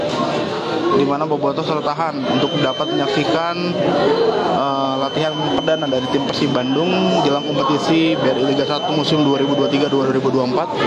di mana Boboto tertahan untuk dapat menyaksikan uh, latihan perdana dari tim Persib Bandung jelang kompetisi BRI Liga 1 musim